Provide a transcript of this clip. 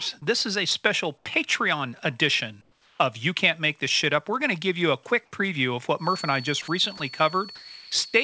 this is a special Patreon edition of You Can't Make This Shit Up. We're going to give you a quick preview of what Murph and I just recently covered. Stay tuned